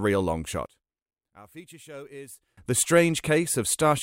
real long shot. Our feature show is The Strange Case of Starship